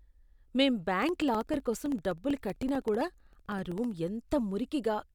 మేం bank locker కోసం డబ్బులు కట్టినా కూడా, ఆ రూమ్ ఎంత మురికిగా,